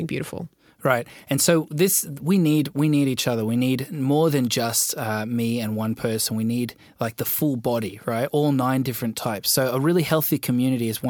beautiful. Right, and so this we need we need each other. We need more than just uh, me and one person. We need like the full body, right? All nine different types. So a really healthy community is